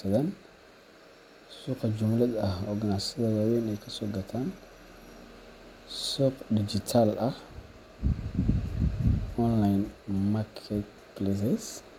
iibsadaan, suuqyo jumlad ah oo ganacsatada waaweyn ay kasoo gataan, suuqyo dijitaal ah online marketplaces,